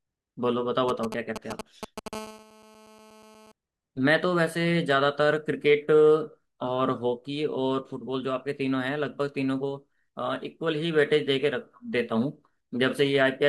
बोलो बताओ बताओ क्या कहते हैं आप मैं तो वैसे ज़्यादातर क्रिकेट और हॉकी और फुटबॉल जो आपके तीनों हैं लगभग तीनों को इक्वल ही वेटेज दे के रख देता हूँ जब से ये आईपीएल